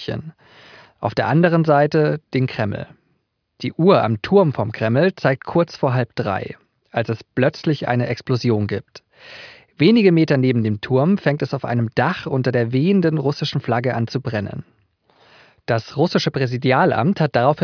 Türmchen. Auf der anderen Seite den Kreml. Die Uhr am Turm vom Kreml zeigt kurz vor halb drei, als es plötzlich eine Explosion gibt. Wenige Meter neben dem Turm fängt es auf einem Dach unter der wehenden russischen Flagge an zu brennen. Das russische Präsidialamt hat daraufhin